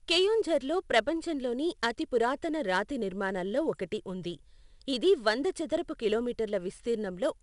కెయోంఝర్లో ప్రపంచంలోని అతిపురాతన రాతి నిర్మాణాలలో ఒకటి ఉంది, ఇది వంద చదరపు కిలోమీటర్ల విస్తీర్ణంలో